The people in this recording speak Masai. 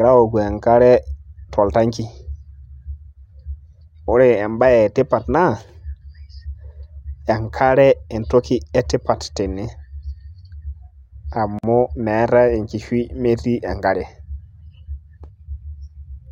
aaoku enkare tolchampa. ore ebae etipat naa enkare entoki etipat tene, amu meetae enkishui metii enkare.